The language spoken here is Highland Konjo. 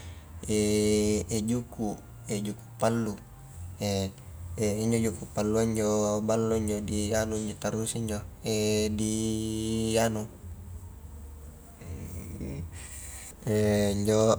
juku, juku pallu injo juku pallua injo ballo injo di anu ditarrusi injo di anu,